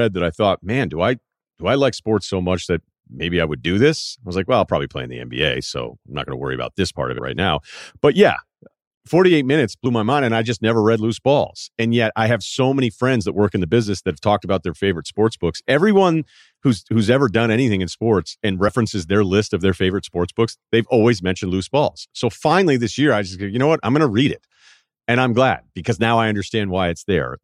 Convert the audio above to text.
that I thought, man, do I do I like sports so much that maybe I would do this? I was like, well, I'll probably play in the NBA, so I'm not going to worry about this part of right now. But yeah, 48 minutes blew my mind and I just never read loose balls. And yet I have so many friends that work in the business that have talked about their favorite sports books. Everyone who's who's ever done anything in sports and references their list of their favorite sports books, they've always mentioned loose balls. So finally this year I just go, you know what? I'm going to read it. And I'm glad because now I understand why it's there.